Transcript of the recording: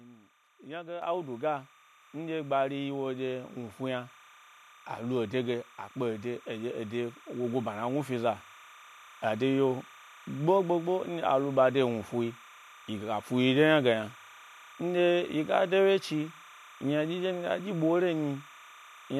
ynage, nwuduga ndye gbari yi wo dye lnufu yna alu ede ge, a kpe ede dye wo go bana gnu fi za ade yi’o gbo gbo gbo nɗye alu ɓa, de wnutu yi ga ku yi ɗye yna ge yna. Ndye yiga de wye chi ynaɗyi